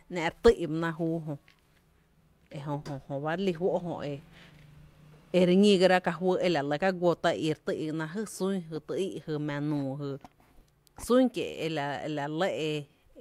e re tý’ba na júú jö e jö Jó ba re lí fó’ jö e ere ñigara ka fy e la re lɇ ka guó tá’ i i e re tý’gana la jy sun jy í’ jy mⱥⱥ nuu jy, sún kie’ la lɇ e